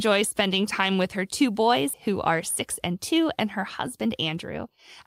enjoys spending time with her two boys, who are six and two, and her husband, Andrew.